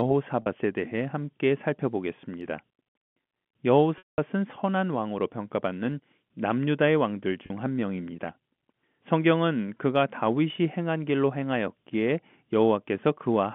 여호사밧에 대해 함께 살펴보겠습니다. 여호사밧은 선한 왕으로 평가받는 남유다의 왕들 중 한 명입니다. 성경은 그가 다윗이 행한 길로 행하였기에 여호와께서 그와